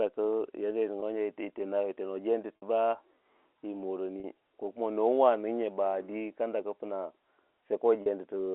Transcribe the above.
ku yoko yi ninwo nye yi tenu we jedi ba yi moroni nuwa muwa ning nye ba sekuwai jeedi tu